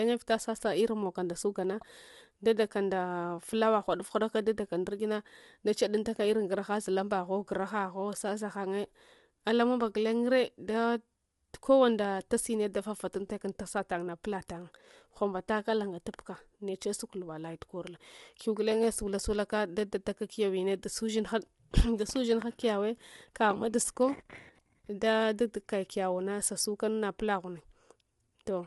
gunye vita sasa irin moka nda suogana dadaka nda flour ghuadaf ghuadaka nda ena da chada tuntaka irin graha zhalambagha grahagho sasa hanye ak mama mbine gunre da kowa nda taseni fatatamtaka antase tan napita tahan ghuanubataka langpka neche suk luwa laya t kor hiya gulan sula sula ka dada dak ta ka kiyawe da susa ushin da susa ushin ha das ushinha kiyauna da sasutakume napita to